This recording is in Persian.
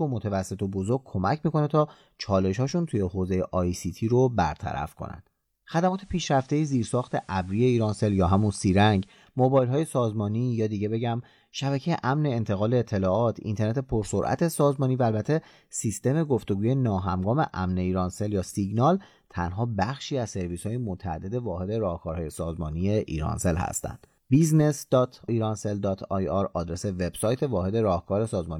و متوسط و بزرگ کمک میکنه تا چالش هاشون توی حوزه تی رو برطرف کنند خدمات پیشرفته زیرساخت ابری ایرانسل یا همون سیرنگ موبایل های سازمانی یا دیگه بگم شبکه امن انتقال اطلاعات اینترنت پرسرعت سازمانی و البته سیستم گفتگوی ناهمگام امن ایرانسل یا سیگنال تنها بخشی از سرویس های متعدد واحد راهکارهای سازمانی ایرانسل هستند business.iransel.ir آدرس وبسایت واحد راهکار سازمانی